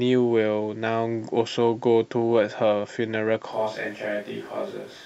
will now also go towards her funeral costs and charity causes